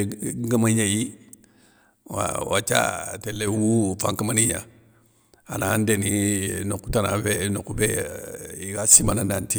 gue guémegnéyi, wa wathia atélé wou fankamani gna, ana ndémi nokhou tana, nokhou bé éuuuh iga simana nanti,